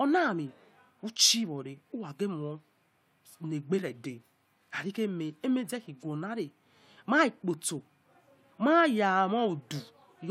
ola' amin u ichi wane uwa ghe khyolegbede. Ehoize ighuo lane mia ikpo so maya mo udu yo